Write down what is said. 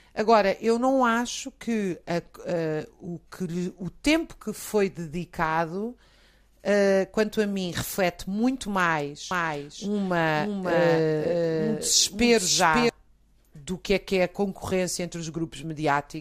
Agora, eu não acho que, a, ah, o, que o tempo que foi dedicado, quanto a mim, reflete muito mais uma, um desespero já do que é que é a concorrência entre os grupos mediáticos